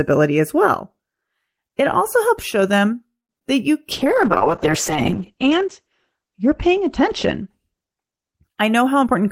visibility as well. It also helps show them that you care about what they're saying and you're paying attention. I know how important